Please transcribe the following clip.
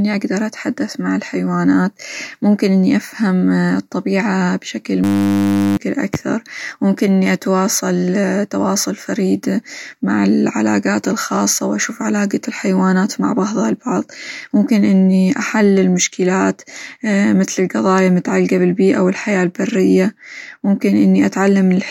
إني أقدر أتحدث مع الحيوانات، ممكن إني أفهم الطبيعة بشكل وبشكل أكثر، ممكن إني أتواصل تواصل فريد مع العلاقات الخاصة، وأشوف علاقات الحيوانات مع بعظها البعظ، ممكن إني أحلل مشكلات مثل: القظايا المتعلقة بالبيئة، والحياة البرية، ممكن إني أتعلم من